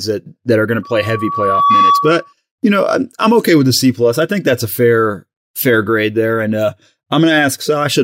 that that are going to play heavy playoff minutes. But you know, I'm, I'm okay with the C plus. I think that's a fair fair grade there, and uh, I'm going to ask Sasha